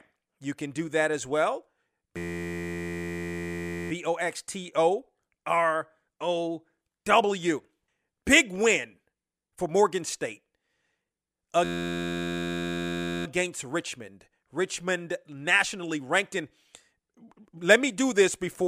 You can do that as well. B O X T O R O W. Big win for Morgan State against Richmond. Richmond nationally ranked in. Let me do this before